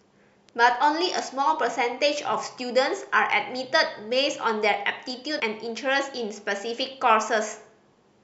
but only a small percentage of students are admitted based on their aptitude and interest in specific courses